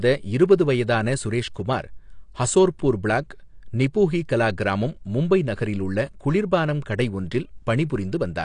இருபது வயதான சுரேஷ்குமார் ஹசோர்பூர் பிளாக், நிபூஹி கலா கிராமம், மும்பை நகரில் உள்ள குளிர் பானம் கடை ஒன்றில் பணிபுரிந்து வந்தார்.